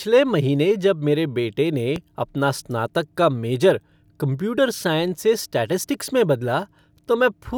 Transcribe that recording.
पिछले महीने जब मेरे बेटे ने अपना स्नातक का मेजर कंप्यूटर साइंस से स्टेटिस्टिक्स में बदला तो मैं